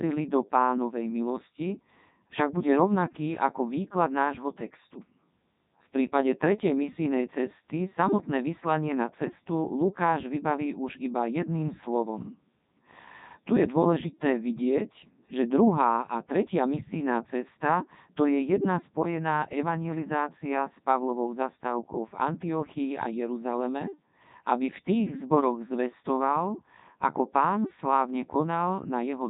do pánovej milosti, však bude rovnaký ako výklad nášho textu. V prípade tretej misijnej cesty samotné vyslanie na cestu Lukáš vybaví už iba jedným slovom. Tu je dôležité vidieť, že druhá a tretia misijná cesta to je jedna spojená evangelizácia s Pavlovou zastávkou v Antiochii a Jeruzaleme, aby v tých zboroch zvestoval, ako pán slávne konal na jeho